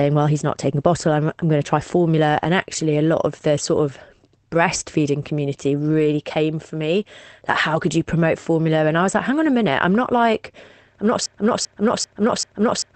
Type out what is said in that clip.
well, he's not taking a bottle, I'm, I'm going to try formula. And actually, a lot of the sort of breastfeeding community really came for me. Like, how could you promote formula? And I was like, hang on a minute, I'm not like, I'm not